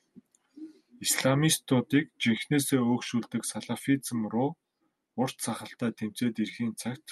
Исламистуудыг жинхэнээсээ өөгшүүлдэг салафизм руу урт сахалтай тэмцээд ирэхийн цагт